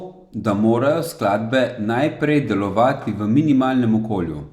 da morajo skladbe najprej delovati v minimalnem okolju.